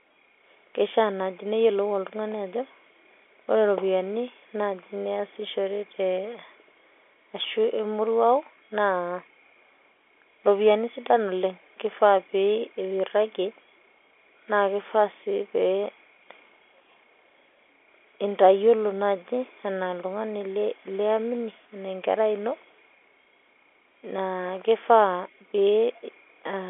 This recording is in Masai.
keishaa naaji neyiolou oltungai ajo ore iropiyiani niasishore emoruao. kifaa pee irajie, naa kifaa sii pee intayiolo naaji anaa oltungani liamini, anaa enkerai ino, naa kifaa pee